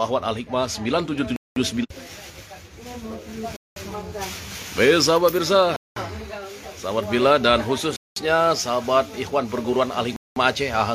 Wahwat Al-Hikmah 9779 Baik, sahabat Birsa Sahabat Bila dan khususnya sahabat Ikhwan Perguruan Al-Hikmah Aceh AH